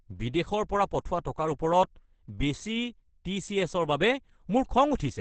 বিদেশৰ পৰা পঠোৱা টকাৰ ওপৰত বেছি টিচিএছ-ৰ বাবে মোৰ বৰ খং উঠিছে।